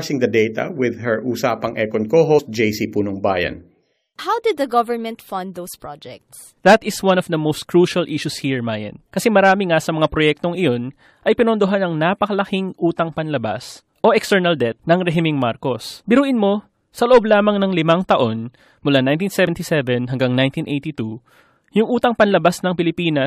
the data with her Usapang Econ co-host JC Punong Bayan. How did the government fund those projects? That is one of the most crucial issues here, Mayan. Kasi marami nga sa mga proyektong iyon ay pinondohan ng napakalaking utang panlabas o external debt ng rehiming Marcos. Biruin mo, sa loob lamang ng limang taon, mula 1977 hanggang 1982, yung utang panlabas ng Pilipinas